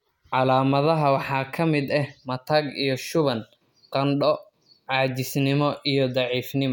Calaamadaha waxaa ka mid ah matag iyo shuban, qandho, caajisnimo, iyo daciifnimo.